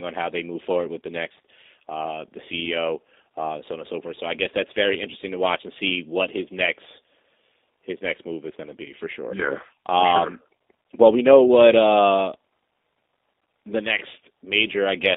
on how they move forward with the next uh, the CEO, uh, so on and so forth. So I guess that's very interesting to watch and see what his next his next move is going to be for sure. Yeah. For um, sure. Well, we know what uh, the next major, I